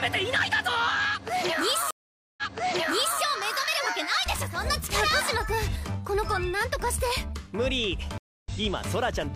めていないだと一生目覚めるわけないでしょそんな力高島君この子何とかして無理今ソラちゃん